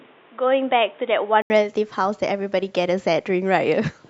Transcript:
going back to that one relative house that everybody gathers at during Raya